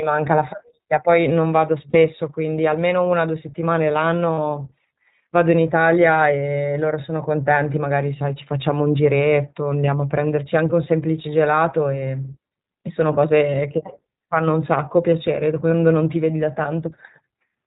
manca la famiglia. Poi non vado spesso, quindi almeno una o due settimane l'anno. Vado in Italia e loro sono contenti, magari sai, ci facciamo un giretto, andiamo a prenderci anche un semplice gelato e, e sono cose che fanno un sacco piacere quando non ti vedi da tanto.